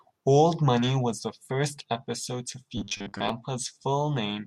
"Old Money" was the first episode to feature Grampa's full name,